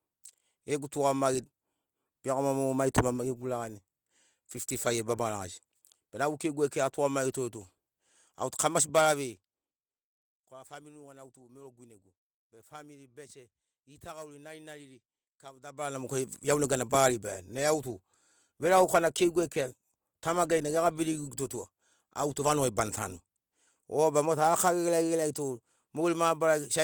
gegu tugamagi beiagoma mu maitoma gegu lagani fifti faiv ai bamaragasi. Bena au keiguai kekei atugamagitogoi tu au tu kamasi bara vei korana famili nuganai au tu mero guinegu be famili bese gitagauri narinariri kika dabarana moke iaunegana bara ribaia nai au tu veregauka na keiguai kea tamagai na gegabi virigiguto tu au tu vanugai bana tanu. Oba motu araka gegelagi gegelagitogoi mogeri mabarari saini